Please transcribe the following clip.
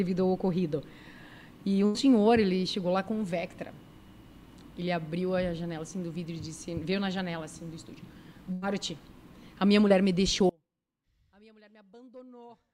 Devido ao ocorrido. E um senhor, ele chegou lá com um Vectra. Ele abriu a janela assim do vidro e disse, veio na janela assim do estúdio. Dorothy, a minha mulher me deixou.